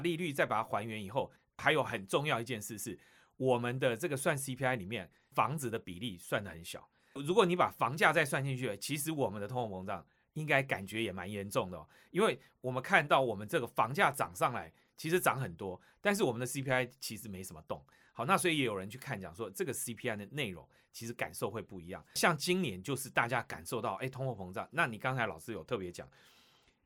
利率再把它还原以后，还有很重要一件事是，我们的这个算 CPI 里面房子的比例算的很小。如果你把房价再算进去，其实我们的通货膨胀应该感觉也蛮严重的。因为我们看到我们这个房价涨上来，其实涨很多，但是我们的 CPI 其实没什么动。好，那所以也有人去看讲说，这个 CPI 的内容其实感受会不一样。像今年就是大家感受到，哎，通货膨胀。那你刚才老师有特别讲。